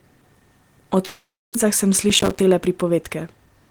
O coprnicah sem slišal tele pripovedke.